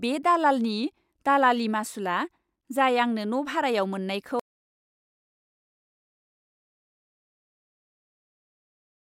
बे दालालनि दालालि मासुलआ, जाय आंनो न' भारायाव मोननायखौ